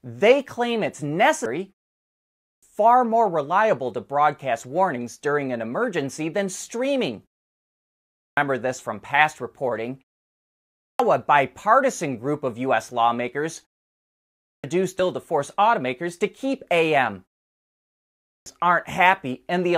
They claim it's necessary far more reliable to broadcast warnings during an emergency than streaming. remember this from past reporting, now a bipartisan group of U.S. lawmakers introduced bill to force automakers to keep AM. aren't happy, and the